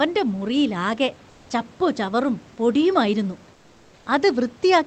അവന്റെ മുറിയിലാകെ ചപ്പുചവറും പൊടിയുമായിരുന്നു, അത് വൃത്തിയാക്കി